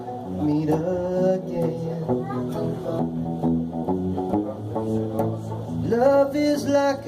meet again is like